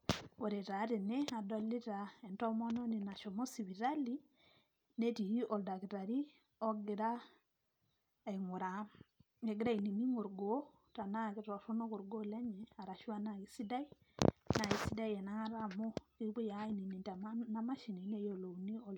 Ore taa tene adolita entomononi nashomo sipitali netii oldakitari ogira ang'ura . Egira ainining orgoo tena kitorono orgoo lenye arashu anaa kisidai ,naa kisidai inakata amu kepuoi ainining' te emashini neyiolouni